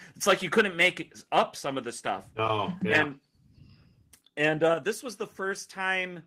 It's like you couldn't make up some of the stuff. Oh, yeah. And and uh, this was the first time